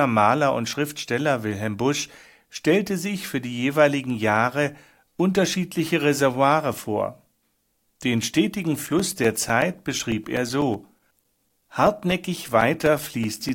Maler und Schriftsteller Wilhelm Busch stellte sich für die jeweiligen Jahre unterschiedliche Reservoire vor. Den stetigen Fluss der Zeit beschrieb er so Hartnäckig weiter fließt die